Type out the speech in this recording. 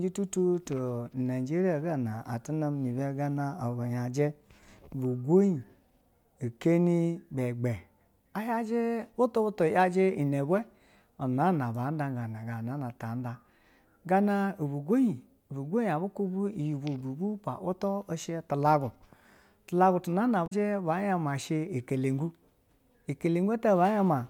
totu toh negeria ga na ati name nu ibe ga na bu yaji, bigoyi keni bigba iyoji butu butu yaji nu be vwa ɛnana andangan gana anada gana bigoyi, bogoyi iyi ibe ovwo iyi ibe paltu, ishi tilagu, tilagu ti nana ji bama sh ukelana ukelegu ata ba ya